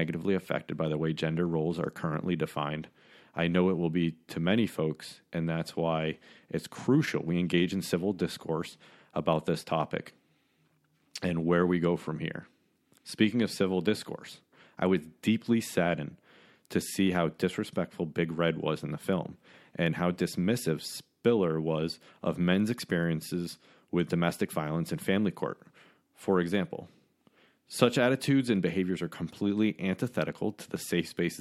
negatively affected by the way gender roles are currently defined, I know it will be to many folks, and that's why it's crucial we engage in civil discourse about this topic and where we go from here. Speaking of civil discourse, I was deeply saddened to see how disrespectful Big Red was in the film and how dismissive Spillar was of men's experiences with domestic violence in family court. For example, such attitudes and behaviors are completely antithetical to the safe spaces